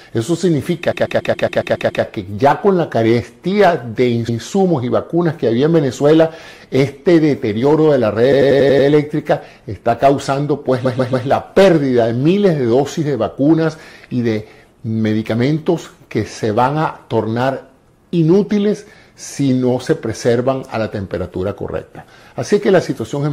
Eso significa que ya con la carestía de insumos y vacunas que había en Venezuela, este deterioro de la red eléctrica está causando pues la pérdida de miles de dosis de vacunas y de medicamentos que se van a tornar inútiles si no se preservan a la temperatura correcta. Así que la situación es